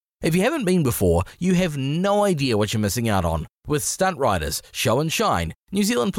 If you haven't been before, you have no idea what you're missing out on. With stunt riders, show and shine, New Zealand